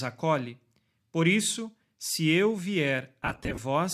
acolhe. Por isso, se eu vier até vós,